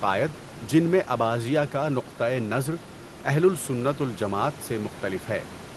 عقائد جن میں اباضیہ کا نقطۂ نظر اہل السنت و الجماعت سے مختلف ہے،